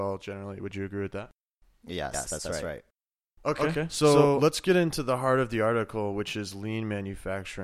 well, generally. Would you agree with that? Yes, that's right. Okay, so let's get into the heart of the article, which is lean manufacturing.